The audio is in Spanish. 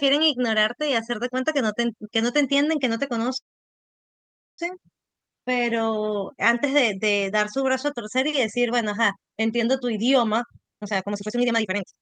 prefieren ignorarte y hacer de cuenta que no te, en- que no te entienden, que no te conocen, pero antes de, de dar su brazo a torcer y decir, bueno, ajá, entiendo tu idioma, o sea, como si fuese un idioma diferente.